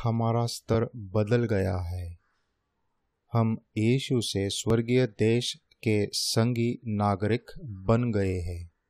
हमारा स्तर बदल गया है हम यीशु से स्वर्गीय देश के संगी नागरिक बन गए हैं